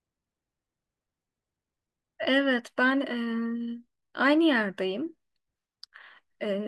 Evet ben e, aynı yerdeyim. E,